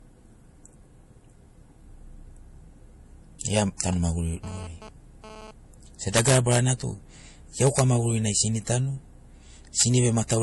gera tanu maguririai sena dagara barana tu iauka magurinai tana tanu tana vemataurai